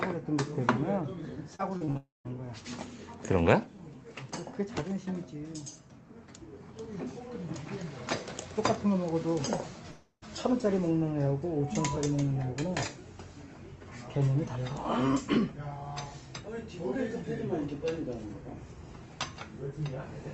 싸구려 등급되면 싸구려 인연 되는 거야. 그런 거야? 그게 자존심이지. 똑같은 거 먹어도 천 원짜리 먹는 애하고 오천 원짜리 먹는 애하고는 개념이 달라. 저게 페리만 이렇게 빨리 가는 거야?